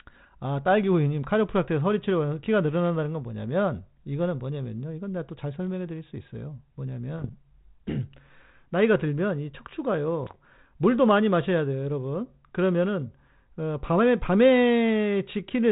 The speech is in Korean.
아 딸기우유님 카리오프락트에서 허리 치료 키가 늘어난다는 건 뭐냐면 이거는 뭐냐면요. 이건 내가 또 잘 설명해드릴 수 있어요. 뭐냐면 나이가 들면 이 척추가요 물도 많이 마셔야 돼요 여러분. 그러면은 어, 밤에 밤에 키는